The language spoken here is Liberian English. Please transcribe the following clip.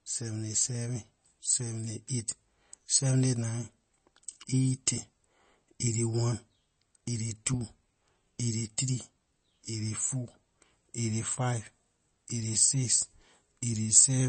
seventy-nine, eighty, eighty-one, eighty-two, eighty-three eighty-four eighty-five eighty-six eighty-seven